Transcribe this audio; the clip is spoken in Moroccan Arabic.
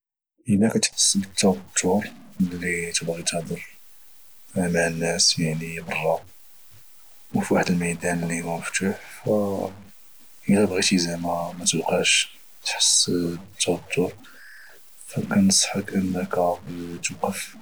الى كتحس بالتوتر ملي تبغي تهدر مع الناس يعني برا وفي واحد الميدان اللي هو مفتوح فالى بغيتي زعما متبقاش تحس بالتوتر فكنصحك انك توقف